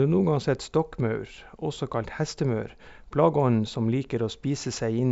du noen gang sett stokkmaur , også kalt hestemaur, plageånden som liker å spise seg inn